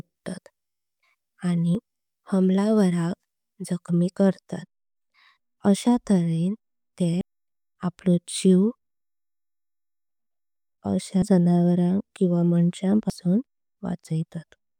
सोडतात। आनी हमलावराक जख्मी करतां अश्या तर्हेन ते। आपलो जीव ता अश्या जनावरां। किव्हां माणसांक पासून वाचयतात।